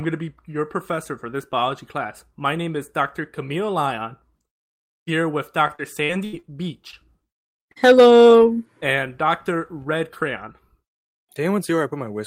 going to be your professor for this biology class. My name is Dr. Camille Lyon, here with Dr. Sandy Beach. Hello. And Dr. Red Crayon. Did anyone see where I put my whiskey?